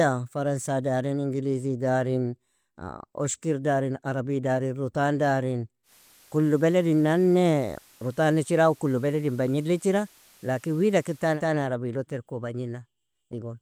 فرنسا darin, انقليزي darin, oshkir darin, عربي dari, rutan darin, kullu baladinane rutan ichira aw kullu baladin bagnidl ichira, lakin wida kir tani arabilo terku bagnina igon.